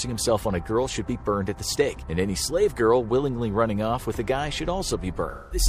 himself on a girl should be burned at the stake, and any slave girl willingly running off with a guy should also be burned.